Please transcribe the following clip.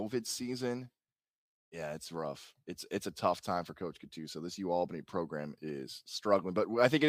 COVID season. Yeah, it's rough. It's it's a tough time for Coach Gattuso. So this UAlbany program is struggling. But I think it